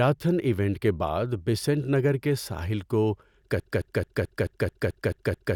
marathon event کے بعد بیسنٹ نگر کے ساحل کو کچرے